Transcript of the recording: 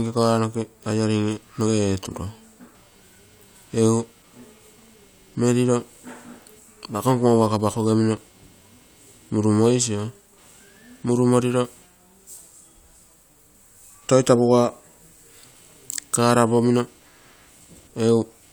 nke car noke noge hiring etupio. Egu merilo ako poga waka apakogemino murumoisio, murumorilo ta poga car opogemino